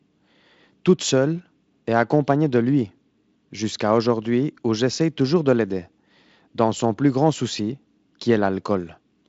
toute seule et accompagnée de lui, jusqu'à aujourd'hui où j'essaye toujours de l'aider, dans son plus grand souci, qui est l'alcool.